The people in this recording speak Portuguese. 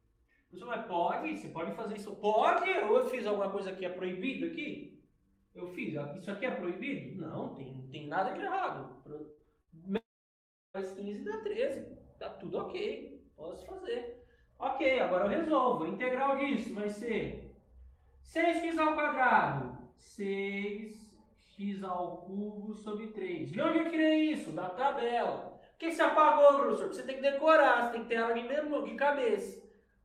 Você vai, pode? Você pode fazer isso? Pode? Ou eu fiz alguma coisa que é proibida aqui? Eu fiz, isso aqui é proibido? Não, tem, tem nada de errado. Menos mais 15 dá 13. Tá tudo ok, posso fazer. Ok, agora eu resolvo. A integral disso vai ser 6x ao quadrado. 6x ao cubo sobre 3. De onde eu tirei isso? Da tabela. Por que você apagou, professor? Porque você tem que decorar, você tem que ter ela de, mesmo, de cabeça.